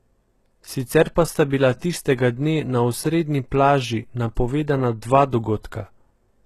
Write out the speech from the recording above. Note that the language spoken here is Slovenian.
Sicer pa sta bila tistega dne na osrednji plaži napovedana dva dogodka.